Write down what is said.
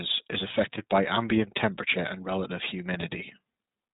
is affected by ambient temperature and relative humidity.